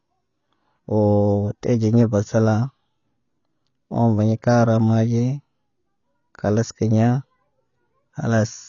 woo ti iɟiɲi basala ombaɲe kaarə maaɟii khalas kiɲa, khalas